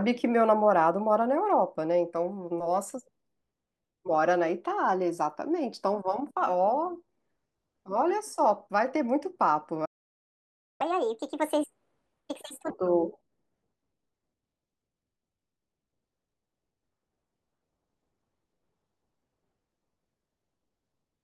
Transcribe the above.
que meu namorado mora na Europa, né? Então, nossa, mora na Itália, exatamente. Então vamos, fa- ó, olha só, vai ter muito papo. Aí, aí, o que que você, o que que você estudou?